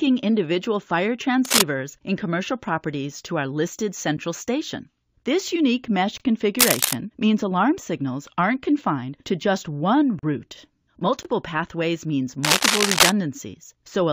individual fire transceivers in commercial properties to our listed central station. This unique mesh configuration means alarm signals aren't confined to just one route Multiple pathways means multiple redundancies, so